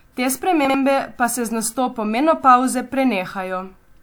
Te spremembe pa se z nastopom menopavze prenehajo.